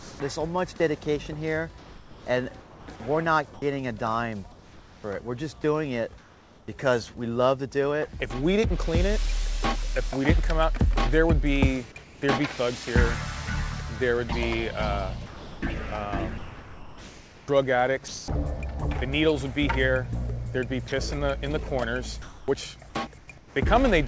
There's so much dedication here, and we're not getting a dime for it. We're just doing it because we love to do it. If we didn't clean it, if we didn't come out, there would be there'd be thugs here. There would be uh, um, drug addicts. The needles would be here. There'd be piss in the in the corners, which they come and they